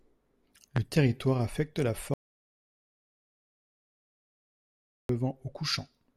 Le territoire affecte la forme levant au couchant.